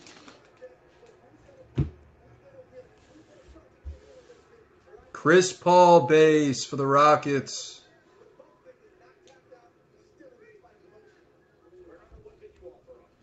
Chris Paul base for the Rockets.